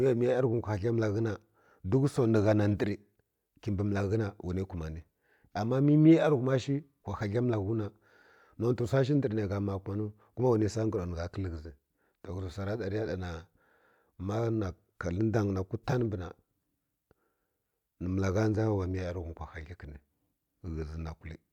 wa miya kanghum kwa hadli məkghə na duk wsai ni gha na ndər kibi məkghə na wani kumani alnu mə miya yarighum shi kwa hadli məlaghəw na nontə wsa shi ndər nə gha ma kumaniw kuma wa nə sa ngəru nə gha kəl ghə zi ghə zi wsa ra ɗa rə ya ɗa na ma na kaləndang na kwtan mbə na nə məlaghə dʒa wa miya yarighum kira hadli kə nə ghə zi na kul.